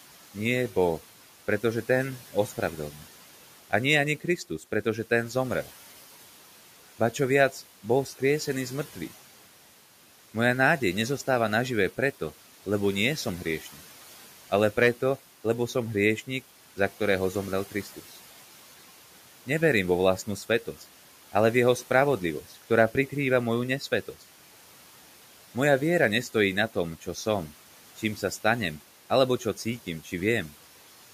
Nie Boh, pretože ten ospravedlnil. A nie ani Kristus, pretože ten zomrel. Ba čo viac, bol skriesený z mŕtvych. Moja nádej nezostáva naživé preto, lebo nie som hriešnik, ale preto, lebo som hriešnik, za ktorého zomrel Kristus. Neverím vo vlastnú svetosť, ale v jeho spravodlivosť, ktorá prikrýva moju nesvetosť. Moja viera nestojí na tom, čo som, čím sa stanem, alebo čo cítim, či viem,